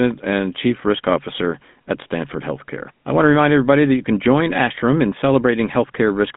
and Chief Risk Officer at Stanford Healthcare. I want to remind everybody that you can join ASHRM in celebrating Healthcare Risk